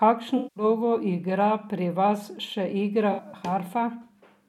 Kakšno vlogo igra pri vas še igra harfa?